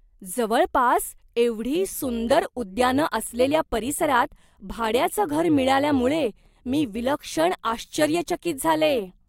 जवळपास एवढी सुंदर उद्यानं असलेल्या परिसरात भाड्याचं घर मिळाल्यामुळे मी विलक्षण आश्चर्यचकित झाले.